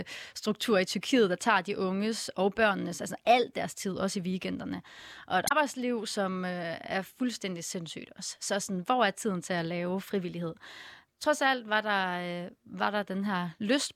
øh, i Tyrkiet, der tager de unges og børnenes, altså al deres tid, også i weekenderne. Og et arbejdsliv, som øh, er fuldstændig sindssygt også. Så sådan, hvor er tiden til at lave frivillighed? Trods alt var der, øh, var der den her lyst